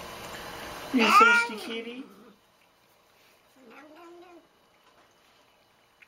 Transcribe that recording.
Are you thirsty kitty?